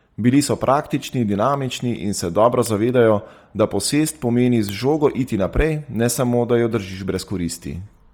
Bili so praktični, dinamični in se dobro zavedajo, da posest pomeni z žogo iti naprej, ne samo, da jo držiš brez koristi.